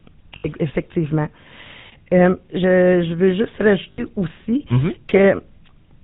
effectivement. Euh, je, veux juste rajouter aussi mhm. que